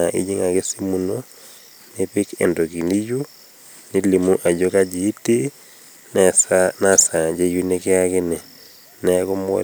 ijing ake esimu ino nipik entoki niyieu, nilimu ajo kaji itii, naa saa aja iyieu nikiyakini neeku mekure